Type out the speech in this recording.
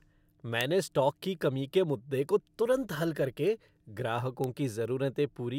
मैंने स्टॉक की कमी के मुद्दे को तुरंत हल करके ग्राहकों की ज़रूरतें पूरी